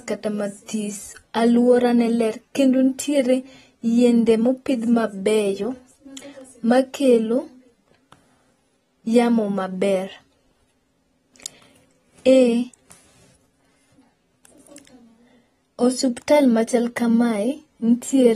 kata mathis. Aluora ne ler kendo nitiere yiende mopidh mabeyo makelo yamo maber. Osuptal machal kamae nitiere